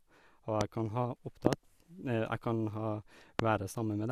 Og jeg kan ha opptatt jeg kan ha være sammen med